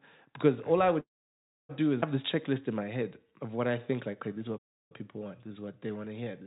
Because all I would do is have this checklist in my head of what I think like, okay, this is what people want, this is what they want to hear, this is